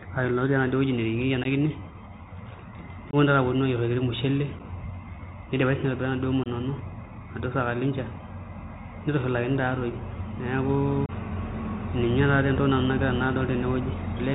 oetuo enaduo wueji neteyeing'ieki enaduo kine neponunui taa aayierr oladuo mushele nidipaki siinye aayau enaduo munono enaduoo sakalinja nitushulakini taatoi neeku ninye taatoi entoki nanu nagira naa adol tenewueji olee